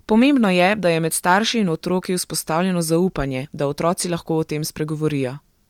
Pomembno je, da je med starši in otroki vzpostavljeno zaupanje, da otroci lahko o tem spregovorijo.